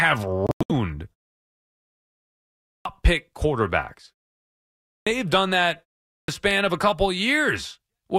have ruined top pick quarterbacks? they've done that the span of a couple years